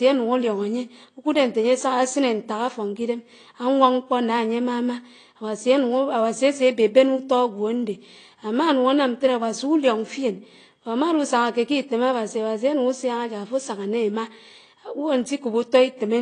ànúñ àlióñ ányé, úkúdé ñté ànyé àsiné ñtágá àfóñ k’idém, áwóñ mkpó ná ànyé ámámá, Áwási ásé ábébéné útó ágwó ñdé, àmánúñ ànám ñtérè Áwási úlíóñ fién, ámárúsáñàké k’itém Áwási, Áwási ánúñ úsóná ásák áfó àsáñá né ámá. Ágwó ánsikób útó ítém